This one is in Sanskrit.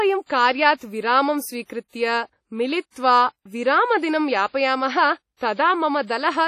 वयं कार्यात् विरामं स्वीकृत्य, मिलित्वा विरामदिनं यापयामः तदा मम दलः